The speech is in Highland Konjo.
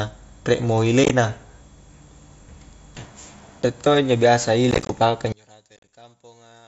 riek mo ile na rike to injo biasa ile ku pake injo rate ri kamponga